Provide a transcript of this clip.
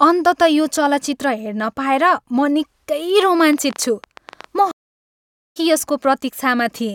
अन्ततः यो चलचित्र हेर्न पाएर म निकै रोमाञ्चित छु! म यसको प्रतिक्षामा थिएँ।